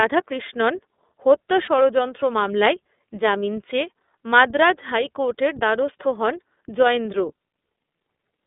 রাধাকৃষ্ণন হত্যা ষড়যন্ত্র মামলায়, জামিন চেয়ে মাদ্রাজ হাইকোর্টের দ্বারস্থ হন, জয়েন্দ্র